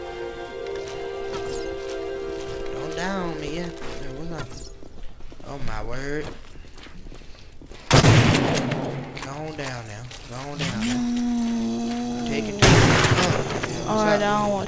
Don't die on me yet. What's up? Oh my word. Go on down now. Go on down now. Oh, I don't want